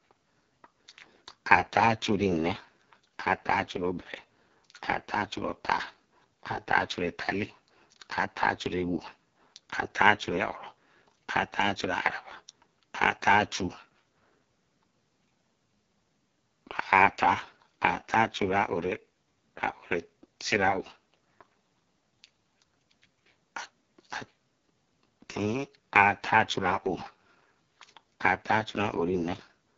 Atachu nne, ata chu obere, atachu otar, atachu telle, atachu ewo, atachu oro, atachu araba, atachu atar, ata cu siraou atachu aowe, atarchu ore nne.